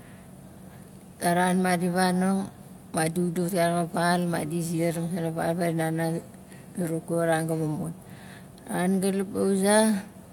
a ran madi vanong madi uli wat karik la val madi ziar la maskana val varaxaain nana zu- zurugu a ran ga mumut a ran ga laba uza